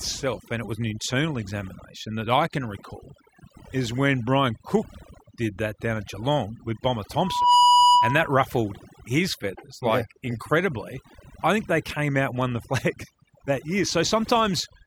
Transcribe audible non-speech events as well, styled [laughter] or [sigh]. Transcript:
itself, and it was an internal examination that I can recall is when Brian Cook did that down at Geelong with Bomber Thompson, and that ruffled his feathers like yeah. incredibly. I think they came out and won the [laughs] flag that year. So sometimes,